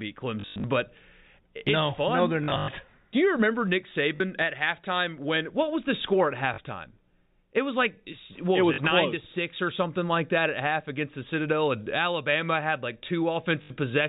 beat Clemson, but it's no, fun. No, they're not. Do you remember Nick Saban at halftime when what was the score at halftime? It was like what was it was it, nine to six or something like that at half against the Citadel. And Alabama had like two offensive possessions